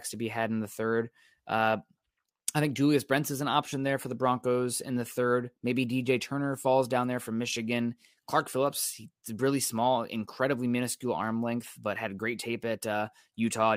to be had in the third? Uh, I think Julius Brents is an option there for the Broncos in the third. Maybe DJ Turner falls down there from Michigan. Clark Phillips, really small, incredibly minuscule arm length, but had great tape at uh, Utah.